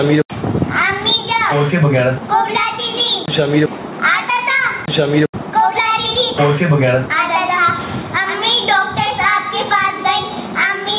Shamir okay बगैर शमीर शमीर को बुलाती ओके बगैर अम्मी डॉक्टर साहब के पास गई अम्मी